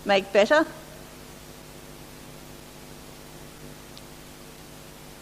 make better.